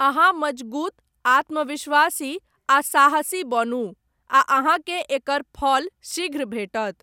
अहाँ मजगूत, आत्मविश्वासी आ साहसी बनू, आ अहाँकेँ एकर फल शीघ्र भेटत।